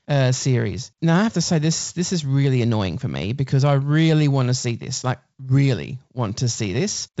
uh, series. Now I have to say this this is really annoying for me because I really want to see this. Like really want to see this. The